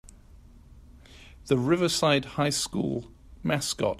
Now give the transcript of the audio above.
The Riverside High School mascot